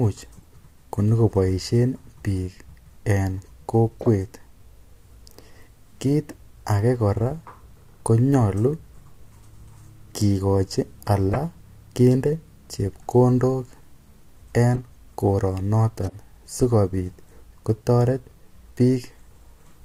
konyiko boishen biik en kokwet kiit ake kora konyolu kikochi ala kende chepkondok en koronoton sikobit kotoret biik